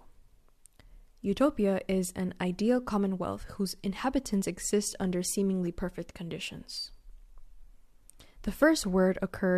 Utopia is an ideal commonwealth whose inhabitants exist under seemingly perfect conditions. The first word occurred